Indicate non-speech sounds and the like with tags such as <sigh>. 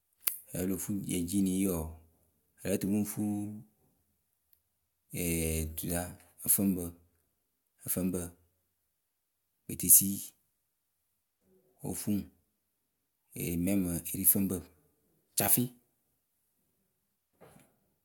wǝ́ o lo fuu ji- jini yi wɔɔ, wǝ́ lǝ́ǝ tɨ mɨ ŋ fuu <hesitation> tusa ǝfǝŋpǝ kpetesii, o lóo fuu ŋwǝ meeme erifǝŋpǝ cafɩ